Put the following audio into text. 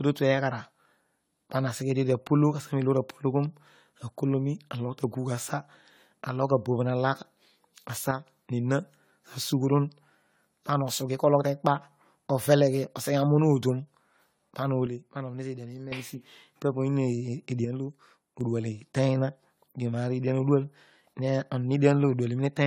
eghara poria reghe zeedi apologh, aseghy meloor apologian akoloni alogh ta kligh asa alogh aboro na lags, ara he ha asugharon, than osigh ekua oloyn tekpa, ovelejhi oseghe a rouhn oduoro pana ole per ezi edicin limel si paibhs spin edian olo odival hery ha ohon redian d odual litery